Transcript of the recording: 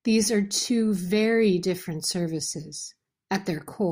These are two very different services at their core.